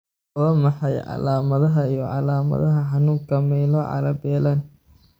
Waa maxay calaamadaha iyo calaamadaha xanuunka Myelocerebellar?